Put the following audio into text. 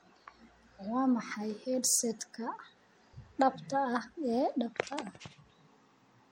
waa maxay headset-ka dhabta ah ee dhabta ah